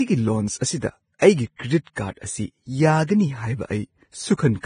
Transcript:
lounge ꯑꯁꯤꯗ ꯑꯩꯒꯤ credit card ꯑꯁꯤ ꯌꯥꯒꯅꯤ ꯍꯥꯏꯕ ꯑꯩ ꯁꯨꯡꯈꯟ